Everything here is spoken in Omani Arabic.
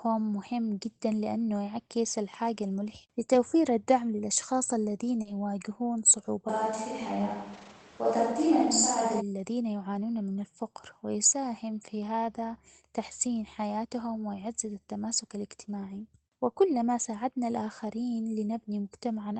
مهم جدًا ؛لإنه يعكس الحاجة الملحة لتوفير الدعم للأشخاص الذين يواجهون صعوبات في الحياة ،وتقديم المساعدة للذين يعانون من الفقر ، ويساهم في هذا تحسين حياتهم، ويعزز التماسك الإجتماعي ،وكلما ساعدنا الآخرين لنبني مجتمعًا